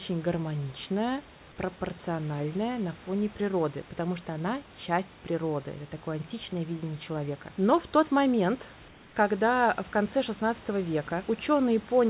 очень гармоничная, пропорциональная на фоне природы, потому что она часть природы. Это такое античное видение человека. Но в тот момент, когда в конце XVI века ученые